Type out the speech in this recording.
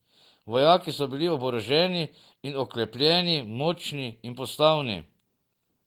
Vojaki so bili oboroženi in oklepljeni, močni in postavni.